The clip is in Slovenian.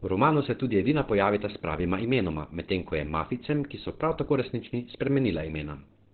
V romanu se tudi edina pojavita s pravima imenoma, medtem ko je mafijcem, ki so prav tako resnični, spremenila imena.